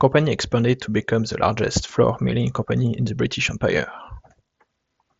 company expanded to become the largest flour milling company in the British Empire.